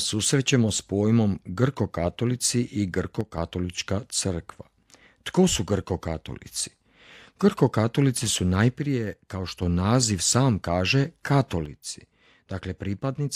susrećemo s pojmom grkokatolici i grkokatolička crkva. Tko su grkokatolici? Grkokatolici su najprije, kao što naziv sam kaže, katolici, dakle pripadnici